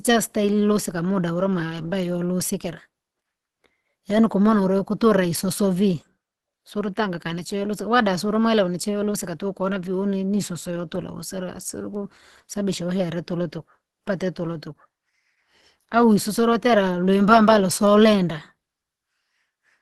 sichastairi lusika muda ulumo ambayoa yolusikara, yaani ukumwana uliukutula isososo vii, surutanga kana chiolusika wadasulumwere unichewe urusika tuku kuona vii unini nisosos yotula usera asirikuu, sabisha uhera tulo tuku, pata itulo tuku. Au isoso lutera lwimbamba rusorenda,